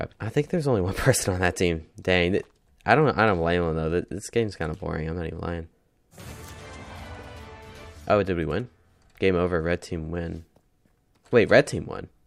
I think there's only one person on that team. Dang. I don't, I don't blame him, though. This game's kind of boring. I'm not even lying. Oh, did we win? Game over, red team win. Wait, red team won.